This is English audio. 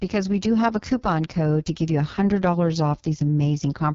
because we do have a coupon code to give you $100 off these amazing